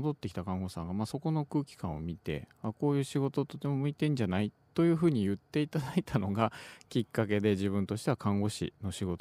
ってきた看護師さんが、まあ、そこの空気感を見てあこういう仕事とても向いてんじゃないというふうに言っていただいたのがきっかけで自分としては看護師の仕事